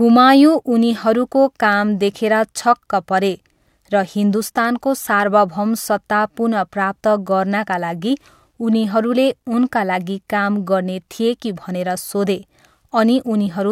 हुमायूँ उनीहरूको काम देखेर छक्क परे र हिन्दुस्तानको सार्वभौमसत्ता पुनःप्राप्त गर्नाका लागि उनीहरूले उनका लागि काम गर्ने थिए कि भनेर सोधे, अनि उनीहरू